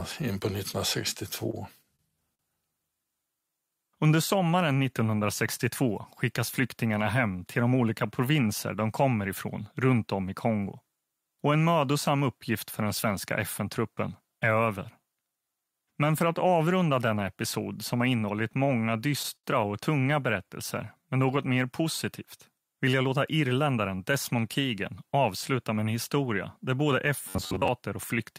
in på 1962. Under sommaren 1962 skickas flyktingarna hem till de olika provinser de kommer ifrån runt om i Kongo. Och en mödosam uppgift för den svenska FN-truppen är över. Men för att avrunda denna episod som har innehållit många dystra och tunga berättelser med något mer positivt vill jag låta irländaren Desmond Keegan avsluta med en historia där både FN-soldater och flyktingar